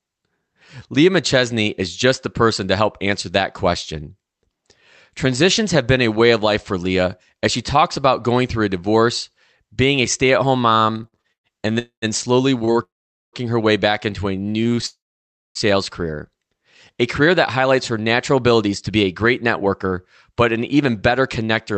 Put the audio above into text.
Leah McChesney is just the person to help answer that question. Transitions have been a way of life for Leah as she talks about going through a divorce, being a stay at home mom, and then slowly working her way back into a new sales career. A career that highlights her natural abilities to be a great networker, but an even better connector